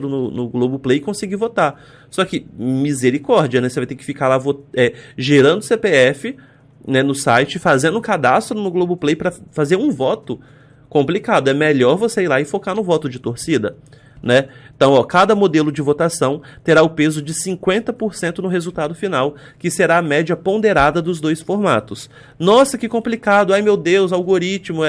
no, no Globoplay e conseguir votar. Só que, misericórdia, né? Você vai ter que ficar lá é, gerando CPF né, no site, fazendo cadastro no Globoplay para fazer um voto. Complicado. É melhor você ir lá e focar no voto de torcida né? Então, ó, cada modelo de votação terá o peso de 50% no resultado final, que será a média ponderada dos dois formatos. Nossa, que complicado! Ai meu Deus, algoritmo, é